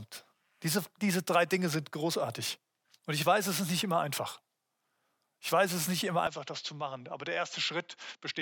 kommt. Diese, diese drei Dinge sind großartig. Und ich weiß, es ist nicht immer einfach. Ich weiß, es ist nicht immer einfach, das zu machen, aber der erste Schritt besteht